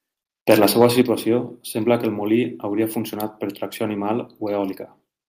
Per la seva situació, sembla que el molí hauria funcionat per tracció animal o eòlica.